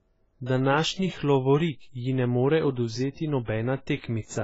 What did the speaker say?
Današnjih lovorik ji ne more odvzeti nobena tekmica.